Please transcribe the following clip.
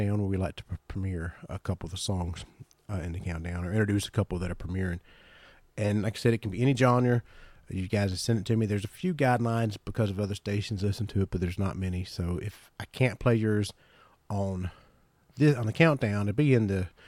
where we like to premiere a couple of the songs uh, in the countdown or introduce a couple that are premiering. And like I said, it can be any genre. You guys have sent it to me. There's a few guidelines because of other stations listen to it, but there's not many. So if I can't play yours on this on the countdown, it'll be in the